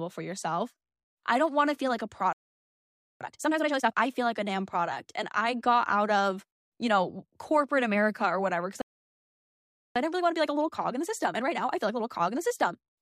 for yourself. I don't want to feel like a product. Sometimes when I share this stuff, I feel like a damn product. And I got out of, you know, corporate America or whatever, because I didn't really want to be like a little cog in the system. And right now I feel like a little cog in the system.